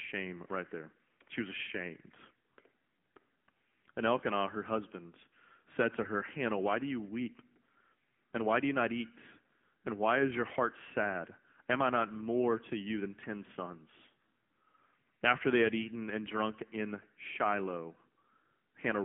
shame right there. She was ashamed. And Elkanah, her husband, said to her, Hannah, why do you weep? And why do you not eat? And why is your heart sad? Am I not more to you than ten sons? After they had eaten and drunk in Shiloh, Hannah